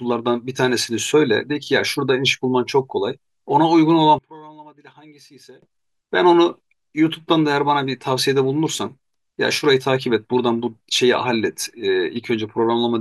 tool'lardan bir tanesini söyle. De ki ya şurada iş bulman çok kolay. Ona uygun olan programlama dili hangisi ise ben onu YouTube'dan da eğer bana bir tavsiyede bulunursan ya şurayı takip et, buradan bu şeyi hallet. Ee, ilk önce programlama